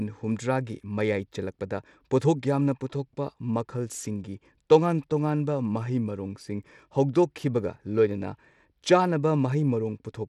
ꯍꯨꯝꯗ꯭ꯔꯥꯒꯤ ꯃꯌꯥꯏ ꯆꯜꯂꯛꯄꯗ ꯄꯣꯠꯊꯣꯛ ꯌꯥꯝꯅ ꯄꯨꯊꯣꯛꯄ ꯃꯈꯜꯁꯤꯡꯒꯤ ꯇꯣꯉꯥꯟ ꯇꯣꯉꯥꯟꯕ ꯃꯍꯩ ꯃꯔꯣꯡꯁꯤꯡ ꯍꯧꯗꯣꯛꯈꯤꯕꯒ ꯂꯣꯏꯅꯅ ꯆꯥꯅꯕ ꯃꯍꯩ ꯃꯔꯣꯡ